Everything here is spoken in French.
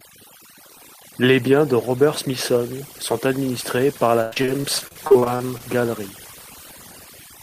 Les biens de Robert Smithson sont administrés par la James Cohan Gallery.